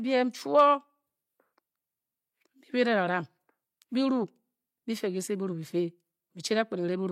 biem chwo nbi-byi da ramu, biru, bife kyise biru bife, bi-chi da kpet ere biru,